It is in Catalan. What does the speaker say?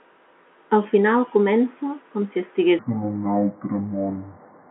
El final comença com si estigués en un altre món.